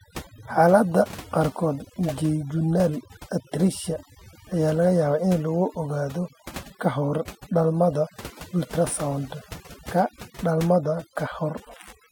Xaaladaha qaarkood, jejunal atresia ayaa laga yaabaa in lagu ogaado ka hor dhalmada ultrasound-ka dhalmada ka hor.